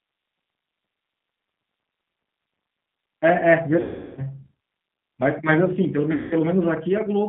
É, é verdade, né? Mas, mas assim, pelo menos, pelo menos aqui a Globo